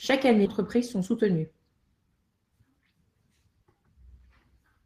Chaque année d'entreprises sont soutenues.